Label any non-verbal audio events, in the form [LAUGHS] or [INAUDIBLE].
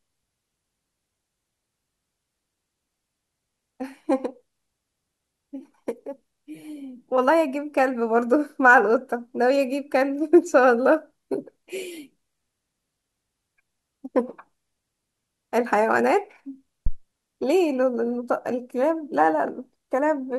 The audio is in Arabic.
[LAUGHS] والله اجيب كلب برضو [LAUGHS] مع القطة ناوية اجيب كلب [LAUGHS] ان شاء الله [LAUGHS] الحيوانات ليه ال- النط- الكلاب لا لا الكلاب